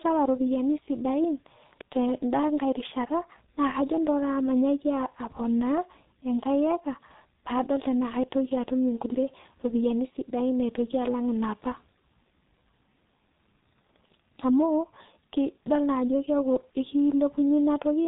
opa iropiyiani sidai tenda kae rishata naa kajo ntoo taata mainyaaki aponaa enkae eka paadol tenaa kaitoki atum inkulie ropiyiani sidain aitoki alang inoopa. Amu idol naa ajo keeku, aikilepunye ina toki